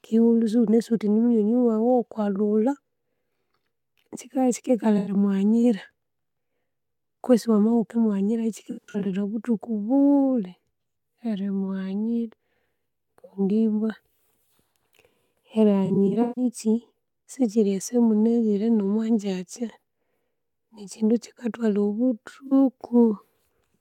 kii ighulwe ighunasi ghuthi nimunywoni waghu owo'okwalhulha, chikabya ichikikalha erimughanyira. Kwetsi wamabya ighuki mughanyira echikikutwalhira obuthuku buuuli erimughanyira kundi ibwa erighanyira nichi? Sichiryasa munabwire no'mwanjakya nekindu ekikatwala obuthuku.